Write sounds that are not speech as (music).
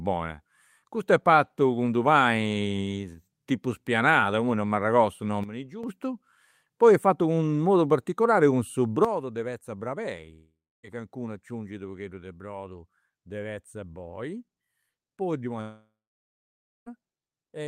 bona, custu est fatu cun d'unu pani (hesitation) tipu spianada, imui non m'arregodu su nomini giustu, poi est fatu in d'u' modu particolari cun su brodu de petz'e brabei, calincunu aciungit u' pogheddu de brodu de petz'e boi, poi ddi ponint e